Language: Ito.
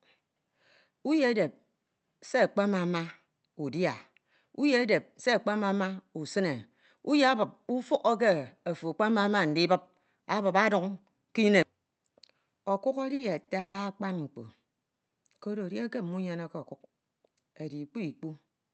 uyedap se ekpe mọma udia, uyedep se ekpe mọma usine uyebup ufọk eke ofo ekpemọma ndibup abup adeun k'inem. Okuk edi ata akpan mkpo koro edieke mumyeneke ọkuk edi ikpikpu,